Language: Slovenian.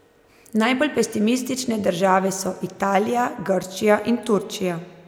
Najbolj pesimistične države so Italija, Grčija in Turčija.